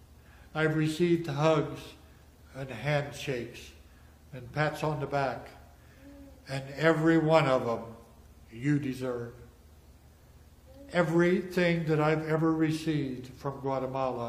I've received hugs and handshakes and pats on the back, and every one of them you deserve. Everything that I've ever received from Guatemala,